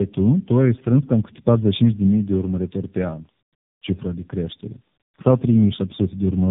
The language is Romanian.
tu, tu ai strâns cam câte 45.000 de urmăritori pe an, cifra de creștere. Sau 3700 de